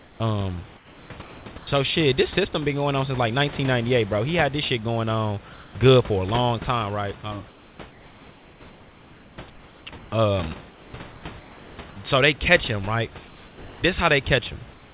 Um so shit, this system been going on since like 1998, bro. He had this shit going on good for a long time, right? Um, um so they catch him, right? This how they catch him.